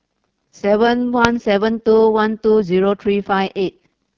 seven one seven two one two zero three five eight